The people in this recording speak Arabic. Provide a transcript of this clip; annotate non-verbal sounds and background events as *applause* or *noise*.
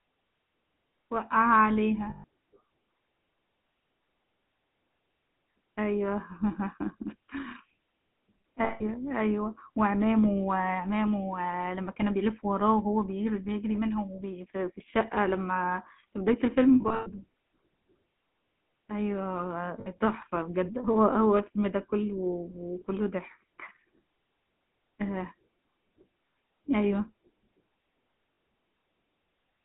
وقعها عليها ايوه *laughs* ايوه ايوه وعمامه وعمامه آه، لما كانوا بيلفوا وراه وهو بيجري بيجري منهم وبي في في الشقة لما في بداية الفيلم برضه ايوه آه، تحفة بجد هو هو الفيلم ده كله وكله ضحك آه ايوه